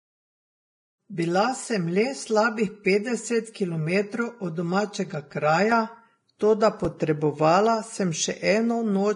Bila sem le slabih petdeset kilometrov od domačega kraja, toda potrebovala sem še eno noč